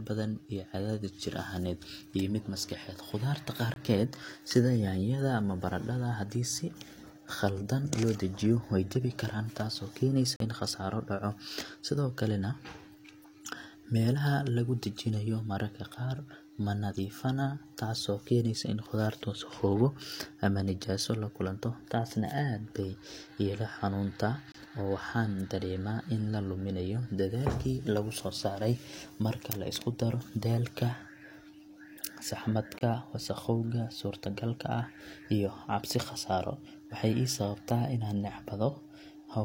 badan iyo cadaadis jir ahaaneed iyo mid maskaxeed khudaarta qaarkeed sida yaanyada ama baradhada haddii si khaldan loo dajiyo way jabi karaan taasoo keenaysa in khasaaro dhaco sidoo kalena meelaha laga dajinayo mararka qaar ma nadiifna taasoo keenaysa in khudaartu wasakhoobo ama nijaaso la kulanto taasna aad bay iila xanuunta oo waxaan dareemaa in la luminayo dadaalkii lagu soo saaray marka la isku daro daalka, saxmadka, wasakhowga suurtagalka ah iyo cabsi khasaaro waxay ii sababtaa inaan necbado